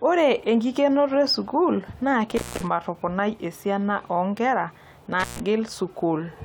Ore enkikenoto e sukuul na atoponai esiana oo nkera naagil sukuul.